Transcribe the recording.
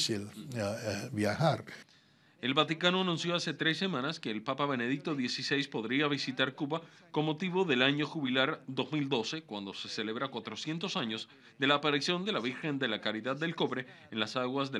eh, viajar. El Vaticano anunció hace tres semanas que el Papa Benedicto XVI podría visitar Cuba con motivo del año jubilar 2012, cuando se celebra 400 años de la aparición de la Virgen de la Caridad del Cobre en las aguas de